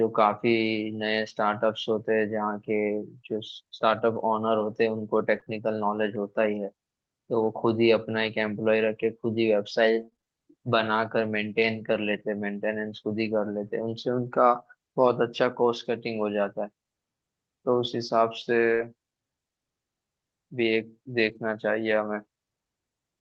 जो काफी नए स्टार्टअप्स होते हैं जहाँ के जो स्टार्टअप ओनर होते हैं उनको टेक्निकल नॉलेज होता ही है तो वो खुद ही अपना एक एम्प्लॉय रख के खुद ही वेबसाइट बनाकर मेंटेन कर लेते मेंटेनेंस खुद ही कर लेते उनसे उनका बहुत अच्छा कॉस्ट कटिंग हो जाता है तो उस हिसाब से भी एक देखना चाहिए हमें